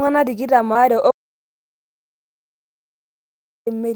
Ltunganak tikitam are